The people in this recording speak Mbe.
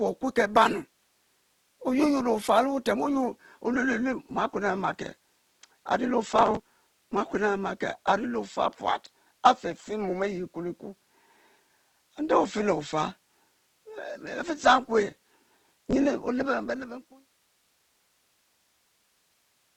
akue kebanu, o’yuo yuor le o’fa ke-wutem, o’ yuor muakuen amakie ain le o’fa, muam ama kie ari le o’fa puat, a’fe fe mom ayi e’kuolikuo, nde o’fe le o’fa efe Izang kue nyen belebo bekpom ye berue’we e’ we’e, we oii